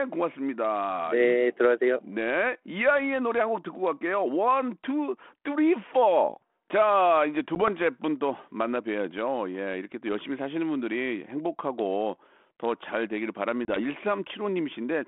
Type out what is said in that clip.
고맙습니다. 네, 들어가세요. 네, 이 아이의 노래 한 곡 듣고 갈게요. 원, 투, 쓰리, 포. 자, 이제 두 번째 분 또 만나 뵈야죠. 예, 이렇게 또 열심히 사시는 분들이 행복하고 더 잘 되기를 바랍니다. 1375님이신데